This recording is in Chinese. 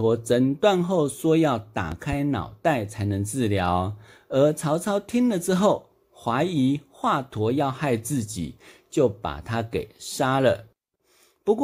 佗诊断后说要打开脑袋才能治疗，而曹操听了之后怀疑华佗要害自己，就把他给杀了。不